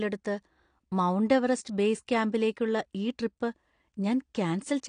കണക്കിലെടുത്ത്, Mount Everest base ക്യാമ്പിലേക്കുള്ള ഈ ട്രിപ്പ് ഞാൻ കാൻസൽ